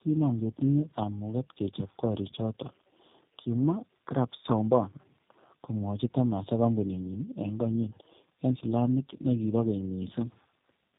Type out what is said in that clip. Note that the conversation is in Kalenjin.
kimon ketinye kamuget kechob gorichoton."Kimwa Krabsomboon komwochi Thomas ak kompuninyin en gonyin en slamit nekikobo keny missing.